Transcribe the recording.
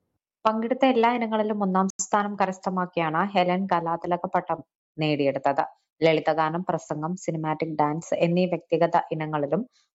പങ്കെടുത്ത എല്ലാ ഇനങ്ങളിലും ഒന്നാം സ്ഥാനം കരസ്ഥമാക്കിയാണ് ഹെലൻ കലാതിലക പട്ടം നേടിയെടുത്തത് ലളിതഗാനം പ്രസംഗം സിനിമാറ്റിക് ഡാൻസ് എന്നീ വ്യക്തിഗത ഇനങ്ങളിലും